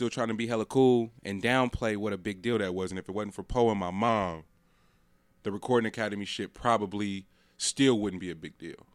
still trying to be hella cool and downplay what a big deal that was. And if it wasn't for Poe and my mom, the recording academy shit probably still wouldn't be a big deal.